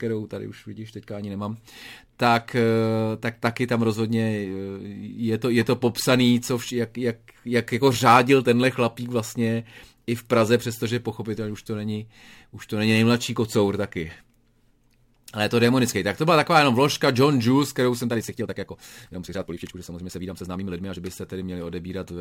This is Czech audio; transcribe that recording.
kterou tady už vidíš, teďka ani nemám, tak, e, tak taky tam rozhodně e, je to, je to popsaný, co vš, jak, jak, jak jako řádil tenhle chlapík vlastně i v Praze, přestože pochopitelně už to není, už to není nejmladší kocour taky. Ale je to demonický. Tak to byla taková jenom vložka John Juice, kterou jsem tady si chtěl tak jako jenom přiřát polivčičku, že samozřejmě se vídám se známými lidmi a že byste tedy měli odebírat ve